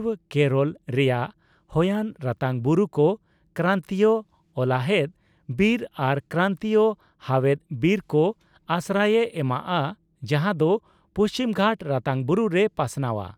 ᱠᱮᱨᱚᱞ ᱨᱮᱭᱟᱜ ᱦᱚᱭᱟᱱ ᱨᱟᱛᱟᱝ ᱵᱩᱨᱩᱠᱚ ᱠᱨᱟᱱᱛᱤᱭᱚ ᱚᱞᱟᱦᱮᱫ ᱵᱤᱨ ᱟᱨ ᱠᱨᱟᱱᱛᱤᱭᱚ ᱦᱟᱣᱮᱫ ᱵᱤᱨᱠᱚ ᱟᱥᱨᱟᱭᱮ ᱮᱢᱟᱜᱼᱟ, ᱡᱟᱦᱟᱫᱚ ᱯᱩᱪᱷᱤᱢᱜᱷᱟᱴ ᱨᱟᱛᱟᱝ ᱵᱩᱨᱩᱨᱮ ᱯᱟᱥᱱᱟᱣᱟ ᱾